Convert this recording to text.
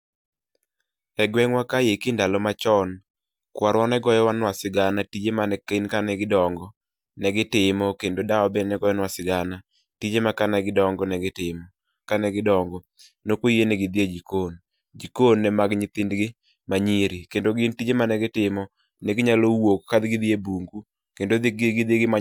Egwengwa ka eki e ndala machon kwarwa ne goyo nwa sigana tije mane gi timo ka gidongo kendo dawa bende ne goyonwa sigana tije maka ne gidongo negi timo. kane gi dongo ne ok oyiene gi dhi e jikon, jikon ne mag nyithindgi manyiri kendo gin tije mane gitimo ne ginyalo wuok ka gidhi e bungu kendo gi dhi gimanyo